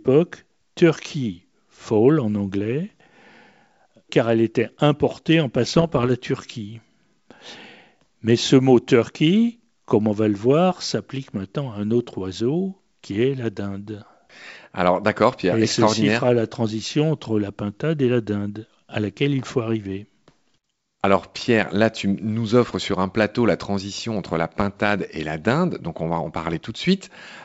époque Turkey Fall en anglais, car elle était importée en passant par la Turquie. Mais ce mot Turkey, comme on va le voir, s'applique maintenant à un autre oiseau qui est la dinde. Alors d'accord, Pierre, et Ceci fera la transition entre la pintade et la dinde, à laquelle il faut arriver. Alors Pierre, là tu nous offres sur un plateau la transition entre la pintade et la dinde, donc on va en parler tout de suite.